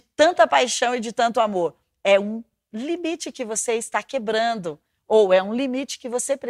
tanta paixão e de tanto amor. É um limite que você está quebrando ou é um limite que você